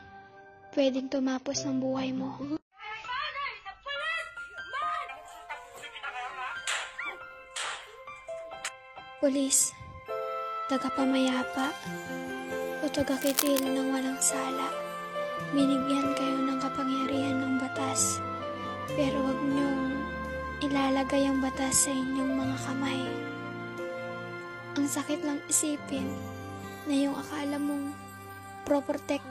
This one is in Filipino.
pwedeng tumapos ng buhay mo. pulis, tagapamayapa, o tagakitil ng walang sala. Binigyan kayo ng kapangyarihan ng batas, pero wag niyong ilalagay ang batas sa inyong mga kamay. Ang sakit lang isipin na yung akala mong proprotekta